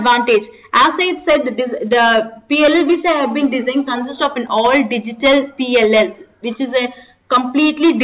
advantage. As I said, the, PLL which I have been designing consists of an all digital PLL, which is a completely